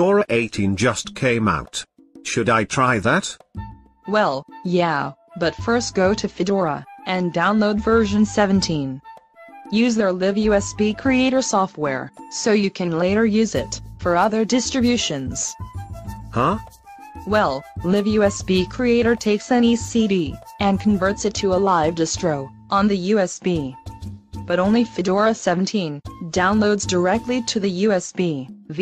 18 just came out. Should I try that? Well, yeah, but first go to Fedora and download version 17. Use their USB creator software, so you can later use it for other distributions. Huh? Well, USB creator takes any CD and converts it to a live distro on the USB. But only Fedora 17 downloads directly to the USB